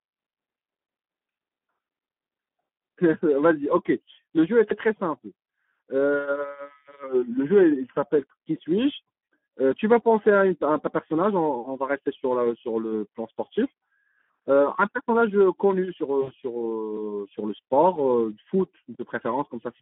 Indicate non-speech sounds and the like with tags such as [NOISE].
[LAUGHS] Vas-y, ok. Le jeu est très simple. Euh, le jeu, il il s'appelle Qui suis-je? Euh, tu vas penser à, une- à un personnage. On, on va rester sur, la- sur le plan sportif. Euh, un personnage connu sur, euh, sur, euh, sur le sport, euh, du foot de préférence, comme ça c'est